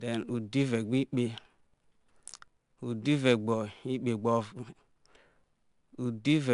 then udhuve gbo kpe udhuvegbo ikpe gbo ro udhuve